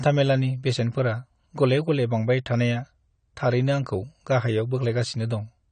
हानथामेलानि बेसेनफोरा गले-गले बांबाय थानाया थारैनो आंखौ गाहायाव बोख्लायगासिनो दं।